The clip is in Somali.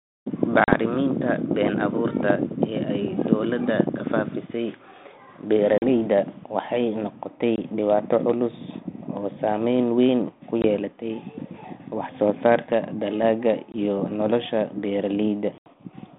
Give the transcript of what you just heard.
Bacriminta been abuurta ah ee ay dowladda ku faafisay beeraleyda waxay noqotay dhibaato culus oo saameyn weyn ku yeelatay wax-soo-saarka dalagga iyo nolosha beeraleyda.